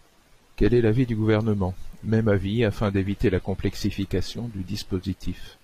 Quel est l’avis du Gouvernement ? Même avis, afin d’éviter la complexification du dispositif.